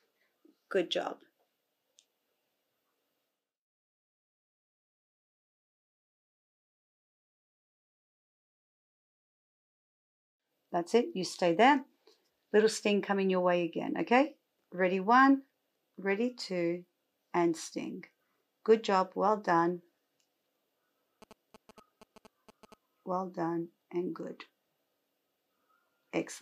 Good job. That's it. You stay there. Little sting coming your way again. Okay? Ready? One, ready? Two, and sting. Good job. Well done. well done, and good. Excellent.